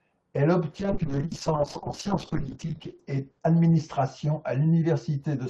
Elle obtient une licence en sciences politiques et administration à l'Université de